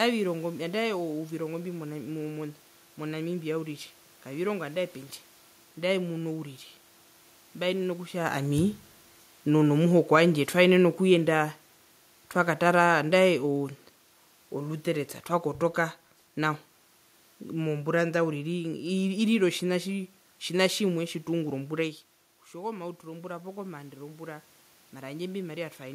Andae ovirongo. ovirongo mo namibia uriri kavirongo mbiri kwarwe mbaenene kutja ami nomuhoko wandje twaenene okuyenda twakatara andae o luderitz twakotoka nao mombura nda uriri irire otjina tji otjina tjimwe tjitungura ombura aihe kutja okomautiro wombura poo komaandero wombura mara handje imbi ovimariva